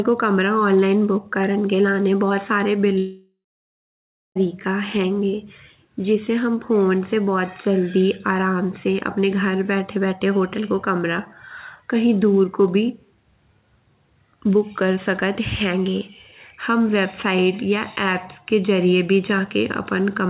को कमरा online book करन के लाने बहुत सारे विलात तरीके हेन्गे। जिसे हम फोन से बहुत जल्दी आराम से घर बैठे बैठे होटल को कमरा, कहीं दूर को भी बुक कर सकत हेन्गे। हम वेबसाइट या ऐप्स के जरिये भी जाके आपन